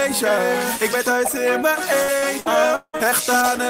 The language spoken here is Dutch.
Ik ben thuis in mijn eentje. Hecht aan het